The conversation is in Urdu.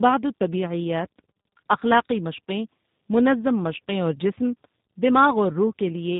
مابعد الطبیعیات، اخلاقی مشقیں، منظم مشقیں اور جسم، دماغ اور روح کے لیے